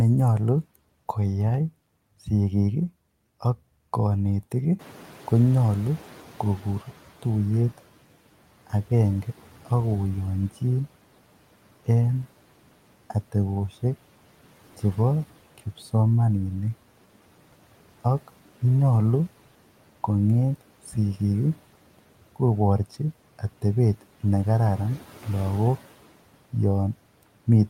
nenyolu koyai sikik ak konetik konyolu kokur tuyet akenge ak koyonjin en ateboshek chebo kipsomaninik ak nyolu konget sikiik koborchi atebet nekararan lokok yoon miten